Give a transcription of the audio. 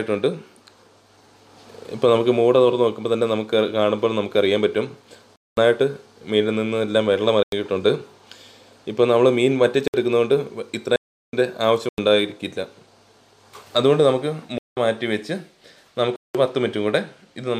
ആയിട്ടുണ്ട് ഇപ്പോൾ നമുക്ക് മൂട തുറന്ന് നോക്കുമ്പോൾ തന്നെ നമുക്ക് കാണുമ്പോൾ നമുക്കറിയാൻ പറ്റും നന്നായിട്ട് മീനിൽ നിന്നെല്ലാം വെള്ളം ഇറങ്ങിയിട്ടുണ്ട് ഇപ്പോൾ നമ്മൾ മീൻ വറ്റിച്ചെടുക്കുന്നതുകൊണ്ട് ഇത്രയും വെള്ളത്തിൻ്റെ ആവശ്യമുണ്ടായിരിക്കില്ല അതുകൊണ്ട് നമുക്ക് മാറ്റി വെച്ച് നമുക്കൊരു പത്ത് മിനിറ്റും കൂടെ ഇത്